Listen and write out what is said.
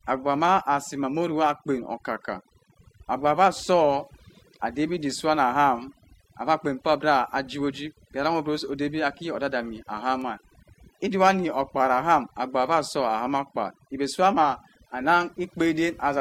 abgubha omo si man mo rowi akpen oka-ka abgubha ova so adawi odok sa'nn aham, ajiwi oji kie rang odabi aki odam odami ahamma idowa di abgubha aham so ahama abgubha idik sa mo nann ekpadem asa